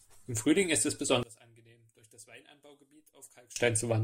Im Frühling ist es besonders angenehm durch das Weinanbaugebiet auf Kalkstein zu